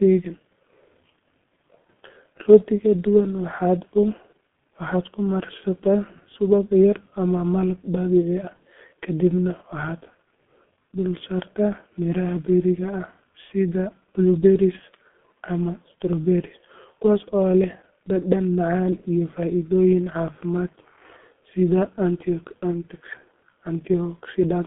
deggan. Rootiga duban waxaad ku marsataa subag yar ama malab dabiici ah, kadibna waxaad dul saartaa miraha berriga ah sida blueberries ama strawberries, kuwaas oo leh dhadhan macaan iyo faa’iidooyin caafimaad sida antioxidants